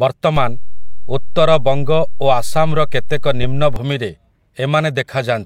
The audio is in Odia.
ବର୍ତ୍ତମାନ୍, ଉତ୍ତର ବଙ୍ଗ ଓ ଆସାମ୍‌ର କେତେକ ନିମ୍ନ ଭୂମିରେ, ଏମାନେ ଦେଖାଯା'ନ୍ତି